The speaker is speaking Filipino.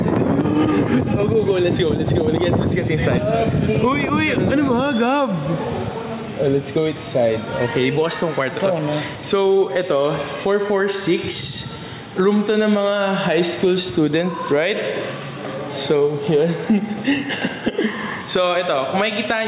446. Oh, go, go. Let's go. Let's go. Let's get, let's get inside. Uy, uy! Ano ba? Gab! Oh, let's go inside. Okay, bukas tong kwarto to. So, ito. 446. Room to ng mga high school student, right? So, yun. so, ito. Kung makikita